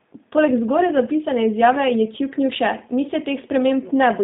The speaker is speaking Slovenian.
Poleg zgoraj zapisane izjave, je "čivknil" še: "Mi se teh sprememb ne